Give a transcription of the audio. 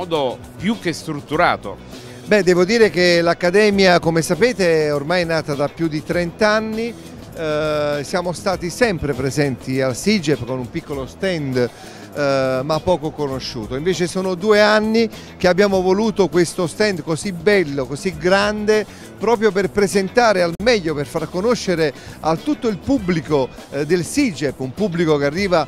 modo più che strutturato. Beh, devo dire che l'Accademia, come sapete, è ormai nata da più di 30 anni. Eh, siamo stati sempre presenti al SIGEP con un piccolo stand eh, ma poco conosciuto. Invece sono due anni che abbiamo voluto questo stand così bello, così grande, proprio per presentare al meglio, per far conoscere a tutto il pubblico eh, del SIGEP, un pubblico che arriva